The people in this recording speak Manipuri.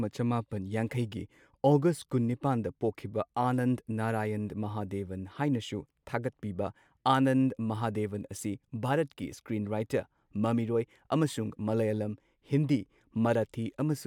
ꯑꯃ ꯆꯃꯥꯄꯟ ꯌꯥꯡꯈꯩꯒꯤ ꯑꯣꯒꯁꯠ ꯀꯨꯟꯅꯤꯄꯥꯟꯗ ꯄꯣꯛꯈꯤꯕ ꯑꯅꯟꯠ ꯅꯥꯔꯥꯌꯟ ꯃꯍꯥꯗꯦꯕꯟ ꯍꯥꯏꯅꯁꯨ ꯊꯥꯒꯠꯄꯤꯕ ꯑꯅꯟꯠ ꯃꯍꯥꯗꯦꯕꯟ ꯑꯁꯤ ꯚꯥꯔꯠꯀꯤ ꯁ꯭ꯀꯔꯤꯟꯋ꯭ꯔꯥꯏꯇꯔ, ꯃꯃꯤꯔꯣꯏ, ꯑꯃꯁꯨꯡ ꯃꯂꯌꯂꯝ, ꯍꯤꯟꯗꯤ, ꯃꯔꯥꯊꯤ, ꯑꯃꯁꯨꯡ